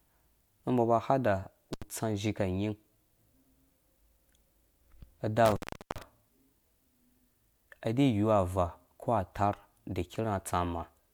ymbɔ aba hada utsa uzhika unying, ada ade ayiu avaa uko ataar ideker unga aẽa atsa amaa